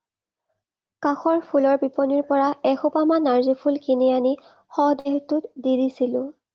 কাষৰ ফুলৰ বিপণিৰ পৰা এসোপামান নাৰ্জী ফুল কিনি আনি শ-দেহটোত দি দিছিলোঁ।